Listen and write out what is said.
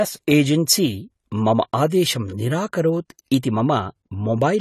gas agency मम आदेशं निराकरोत् इति मम मोबैल्